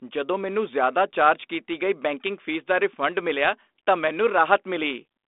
ਜਦੋਂ ਮੈਨੂੰ ਜ਼ਿਆਦਾ ਚਾਰਜ ਕੀਤੀ ਗਈ ਬੈਂਕਿੰਗ ਫੀਸ ਦਾ ਰਿਫੰਡ ਮਿਲਿਆ ਤਾਂ ਮੈਨੂੰ ਰਾਹਤ ਮਿਲੀ।